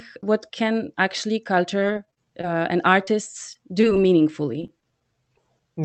what can actually culture uh, and artists do meaningfully